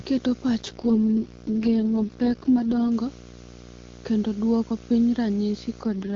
keto pach kuom geng'o pek madongo kendo duoko piny ranyisi kod